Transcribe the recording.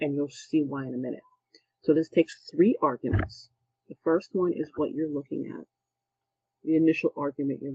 and you'll see why in a minute. So this takes three arguments the first one is what you're looking at, the initial argument you're